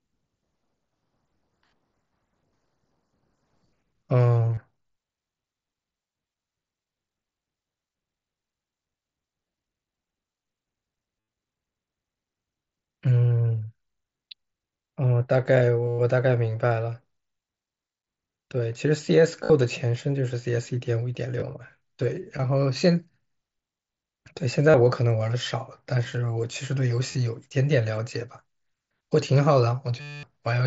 嗯嗯嗯，大概我我大概明白了。对，其实 CS:GO 的前身就是 CS 一点五、一点六嘛。对，然后现对现在我可能玩的少，了，但是我其实对游戏有一点点了解吧。我挺好的，我觉得玩游